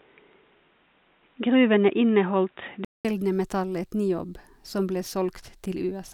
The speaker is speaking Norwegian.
Gruvene inneholdt det sjeldne metallet niob , som ble solgt til USA.